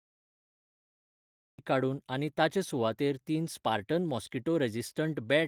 काडून आनी ताचे सुवातेर तीन स्पार्टन मॉस्किटो रेझिस्टंट बॅट